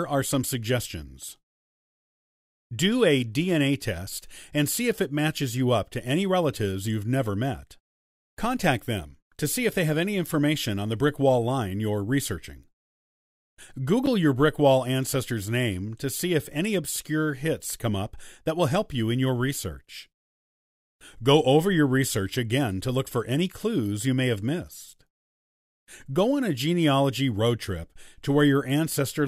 are some suggestions. Do a DNA test and see if it matches you up to any relatives you've never met. Contact them to see if they have any information on the brick wall line you're researching. Google your brick wall ancestor's name to see if any obscure hits come up that will help you in your research. Go over your research again to look for any clues you may have missed. Go on a genealogy road trip to where your ancestor